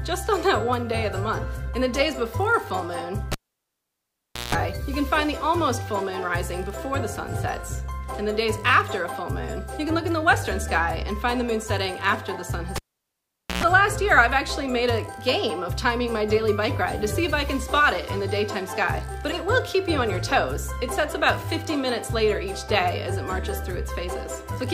just on that one day of the month. In the days before a full moon, sky, you can find the almost full moon rising before the sun sets and the days after a full moon, you can look in the western sky and find the moon setting after the sun has the last year, I've actually made a game of timing my daily bike ride to see if I can spot it in the daytime sky. But it will keep you on your toes. It sets about 50 minutes later each day as it marches through its phases. So keep